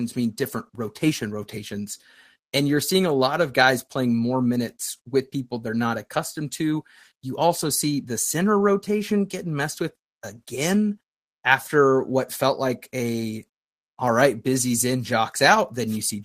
mean different rotation rotations. And you're seeing a lot of guys playing more minutes with people they're not accustomed to. You also see the center rotation getting messed with again after what felt like a all right, Busy's in, Jock's out. Then you see